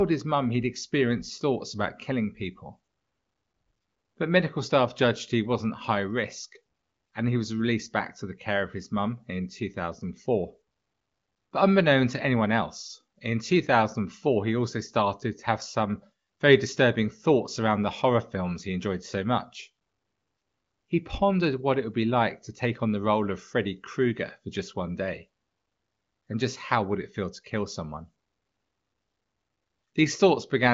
his mum he'd experienced thoughts about killing people. But medical staff judged he wasn't high risk and he was released back to the care of his mum in 2004. But unbeknown to anyone else, in 2004 he also started to have some very disturbing thoughts around the horror films he enjoyed so much. He pondered what it would be like to take on the role of Freddy Krueger for just one day, and just how would it feel to kill someone. These thoughts began